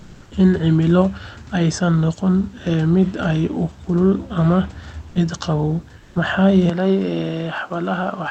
in cimilada aysan noqon mid aad u kulul ama aad u qabow, maxaa yeelay xaaladahaas waxay